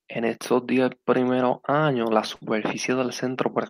En estos diez primeros años, la superficie del centro